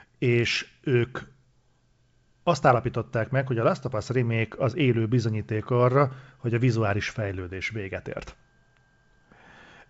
és ők azt állapították meg, hogy a Last of Us remake az élő bizonyíték arra, hogy a vizuális fejlődés véget ért.